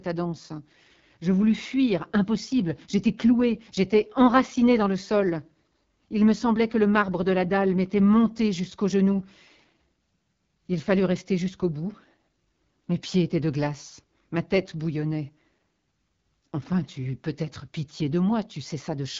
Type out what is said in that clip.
ta danse. Je voulus fuir, impossible, j'étais cloué, j'étais enraciné dans le sol. Il me semblait que le marbre de la dalle m'était monté jusqu'aux genoux. Il fallut rester jusqu'au bout. Mes pieds étaient de glace, ma tête bouillonnait. Enfin, tu eus peut-être pitié de moi, tu cessas de